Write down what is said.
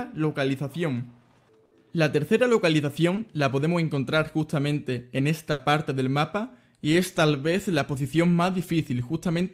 localización. La tercera localización la podemos encontrar justamente en esta parte del mapa y es tal vez la posición más difícil, justamente